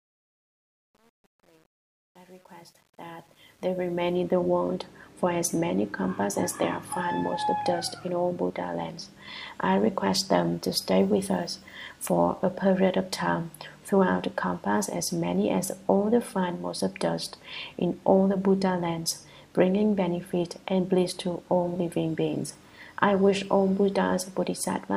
enter Nirvana so quickly. I request that they remain in the world for as many kalpas as there are found most of dust in all Buddha lands. I request them to stay with us for a period of time throughout the kalpas as many as all the fine most of dust in all the Buddha lands bringing benefit and bliss to all living beings. I wish all Buddhas, Bodhisattvas,